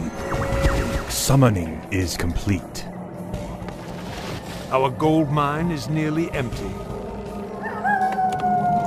Summoning is complete. Our gold mine is nearly empty